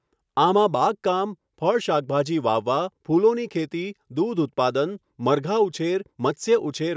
આમાં બાગકામ, ફળ શાકભાજી વાવવા, ફુલોની ખેતી, દૂધ ઉત્પાદન, મરઘા ઉછેર, મત્સ્ય ઉછેર